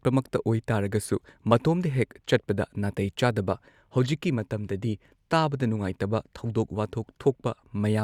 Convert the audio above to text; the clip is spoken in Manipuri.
ꯆꯠꯄꯃꯛꯇ ꯑꯣꯏ ꯇꯥꯔꯒꯁꯨ ꯃꯇꯣꯝꯗ ꯍꯦꯛ ꯆꯠꯄꯗ ꯅꯥꯇꯩ ꯆꯥꯗꯕ ꯍꯧꯖꯤꯛꯀꯤ ꯃꯇꯝꯗꯗꯤ ꯇꯥꯕꯗ ꯅꯨꯡꯉꯥꯏꯇꯕ ꯊꯧꯗꯣꯛ ꯋꯥꯊꯣꯛ ꯊꯣꯛꯄ ꯃꯌꯥꯝ